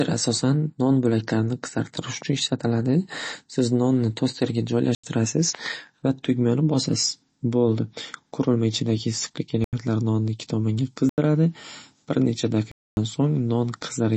asosan non bo'laklarini qizartirish uchun ishlatiladi. Siz nonni tosterga joylashtirasiz va tugmani bosasiz bo'ldi. Qurilma ichidagi issiqlik elementlari nonni ikki tomonga qizdiradi. Bir necha daqiqadan so'ng non qizargan